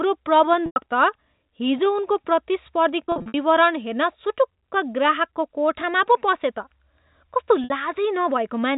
प्रबन्धक त हिजो उनको प्रतिस्पर्धीको विवरण हेर्न सुटुक्क ग्राहकको कोठामा पो पसे त। कस्तो लाजै नभएको